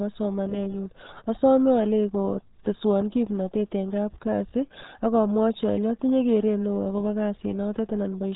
somanenyun, asome oleii koteswon kimnotet en kapkasi ak omwochi olei otinye keret neo akobo kasinotet anan